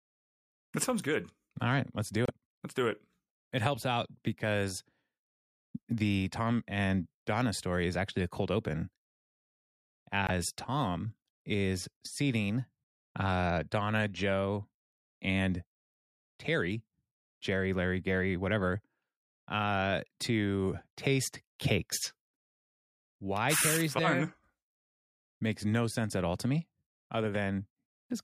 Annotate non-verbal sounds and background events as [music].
That sounds good. All right, let's do it. Let's do it. It helps out because the Tom and Donna story is actually a cold open as Tom is seating uh, Donna, Joe, and Terry, Jerry, Larry, Gary, whatever, uh, to taste cakes. Why [laughs] Terry's Fun. there makes no sense at all to me, other than this